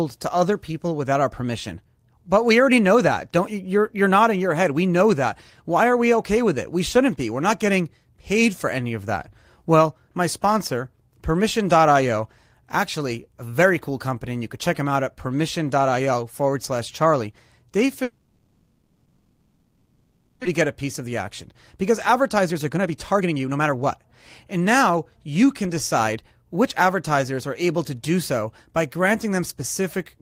to other people without our permission. But we already know that. Don't you're you're in your head. We know that. Why are we okay with it? We shouldn't be. We're not getting paid for any of that. Well, my sponsor, permission.io, actually a very cool company, and you could check them out at permission.io forward slash Charlie. They figured to get a piece of the action because advertisers are going to be targeting you no matter what. And now you can decide which advertisers are able to do so by granting them specific